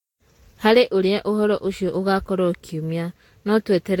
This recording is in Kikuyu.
Harĩ ũrĩa ũhoro ũcio ũgakorwo kiumia, no twetereire